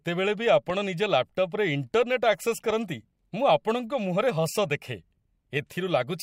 ଯେତେବେଳେ ବି ଆପଣ ନିଜ ଲାପ୍‌ଟପ୍‌‌ରେ ଇଣ୍ଟରନେଟ୍‌ ଆକ୍ସେସ୍ କରନ୍ତି, ମୁଁ ଆପଣଙ୍କ ମୁହଁରେ ହସ ଦେଖେ। ଏଥିରୁ ଲାଗୁଛି